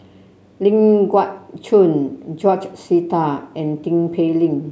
Ling Geok Choon George Sita and Tin Pei Ling